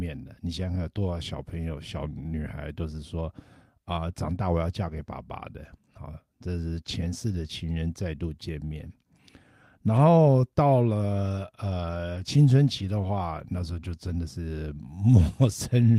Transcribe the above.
面了，你想想有多少小朋友、小女孩都是说啊，长大我要嫁给爸爸的。好，这是前世的情人再度见面。然后到了呃青春期的话，那时候就真的是陌生